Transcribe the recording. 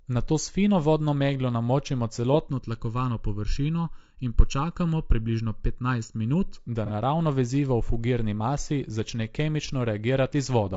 Nato s fino vodno meglo namočimo celotno tlakovano površino in počakamo približno petnajst minut, da naravno vezivo v fugirni masi začne kemično reagirati z vodo.